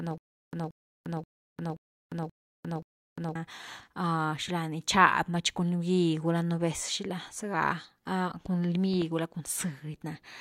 bueno, na, chady ma chic un lim gy, gula nú vez zega ah, a cun lim gy gula cun zëdy na